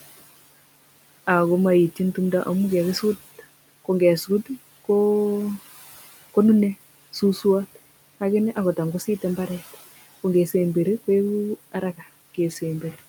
ago maetyiin tumdaa amuun kikakisuut ko ngesut ii ko nune suswaat lakini ako tangusiit mbaret, ko nge semberi koegu haraka ingesemberi .